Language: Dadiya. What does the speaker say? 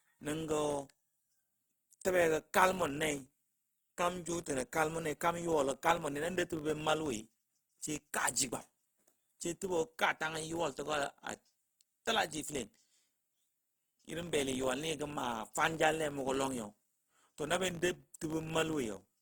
nəngɔ təbego kal mʊn nei kaam jʊ tənɔ kal mun ne nan dou təbo ban mal woi she kaaji gwam she təbɔ kaaji gwam she kaa tan gən yuwal go təla ji felen irin beli yuwal ni gə maa fan nyal le a mʊ gɔ lɔngi to la ban de təbɔ n malwaina